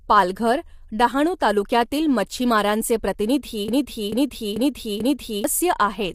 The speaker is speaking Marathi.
पालघर, डहाणू तालुक्यातील मच्छीमारांचे प्रतिनिधी सदस्य आहेत.